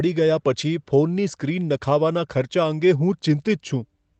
પડી ગયા પછી ફોનની સ્ક્રીન નખાવવાના ખર્ચા અંગે હું ચિંતિત છું.